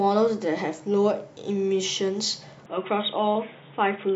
models that have lower emissions across all five